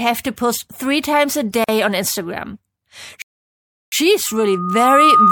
have to post three times a day on Instagram. She is really very, very successful,